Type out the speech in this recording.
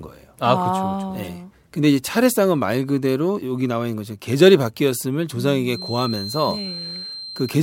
거예요. 아, 그렇죠, 그렇죠. 네. 근데 이제 차례상은 말 그대로 여기 나와 있는 것처럼 계절이 바뀌었음을 조상에게 음. 고하면서 네. 그 계절이